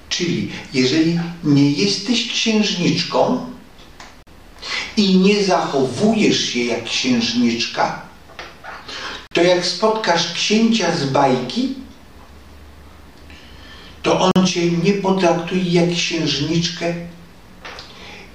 Czyli jeżeli nie jesteś księżniczką, i nie zachowujesz się jak księżniczka, to jak spotkasz księcia z bajki, to on cię nie potraktuje jak księżniczkę